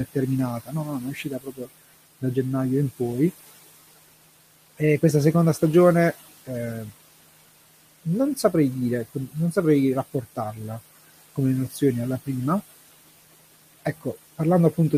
è terminata, no, no, ma è uscita proprio da gennaio in poi. E questa seconda stagione eh, non saprei dire, non saprei rapportarla come emozioni alla prima. Ecco, parlando appunto